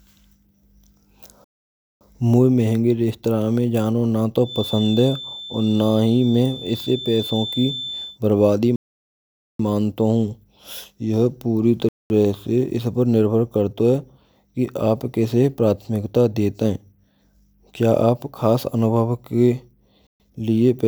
Moye mahange restaro mein jaano na to pasand hai. Aur na hi main ise paise kee barbaadee maanta hoon. Yaah pooree tarah se is par nirbhar karato hai. Ki aap kaise praathamik deit hain. Kya aap khaas anubhav ke lie